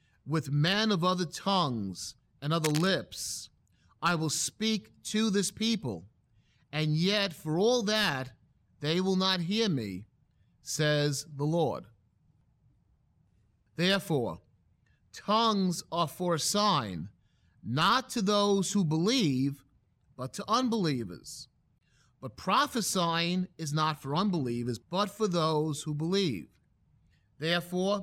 With men of other tongues and other lips I will speak to this people, and yet for all that they will not hear me, says the Lord. Therefore, tongues are for a sign, not to those who believe, but to unbelievers. But prophesying is not for unbelievers, but for those who believe. Therefore,